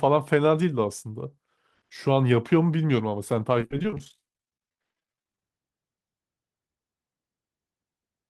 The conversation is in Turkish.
falan fena değildi aslında. Şu an yapıyor mu bilmiyorum ama sen takip ediyor musun?